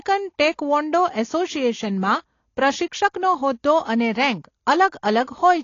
taekwondo એસોસિએશનમાં, પ્રશિક્ષકનો હોદ્દો અને રેન્ક અલગ અલગ હોય